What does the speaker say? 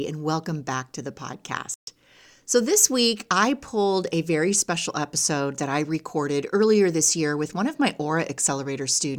and welcome back to the podcast. So, this week I pulled a very special episode that I recorded earlier this year with one of my Aura Accelerator students,